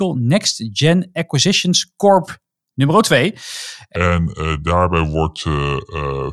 Next Gen Acquisitions Corp. Nummer 2. En eh, daarbij wordt